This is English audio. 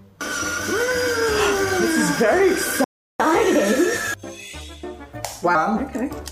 this is very exciting. One. Okay.